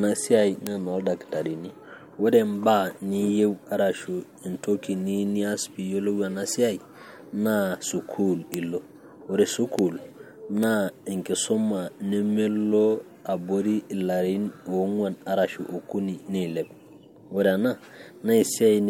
ana siaai naa noo ldakitarini, ore imbaa niiyeu arashu entoki niyeu niyas piiyolou ana siaai naa sukuul ilo, ore sukuul naa enkisuma nemelo abori ill'arin oong'wan arashu okuni neilep, ore ena naa esiaai